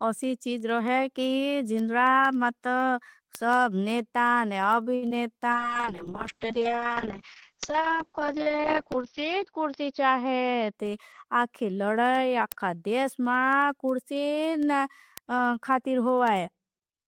अशी चीज रहे की जिन्रा, मातर, सब नेतान, अभीनेतान। मास्टर्यान सब को जे कुर्शी कुर्शी चाहे ते आखे लड़ाई अखा देश मा। कुर्शी खातीर होगाई